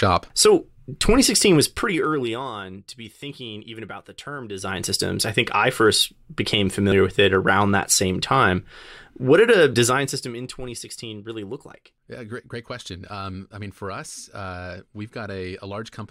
shop. So, 2016 was pretty early on to be thinking even about the term design systems. I think I first became familiar with it around that same time. What did a design system in 2016 really look like? Yeah, great, great question. Um, I mean, for us, uh, we've got a, a, large